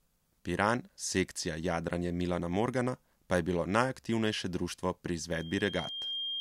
Piran, sekcija jadranje Milana Morgana, pa je bilo najaktivnejše društvo pri izvedbi regat.